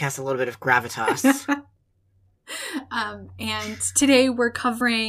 a little bit of gravitas. um, and today we're covering.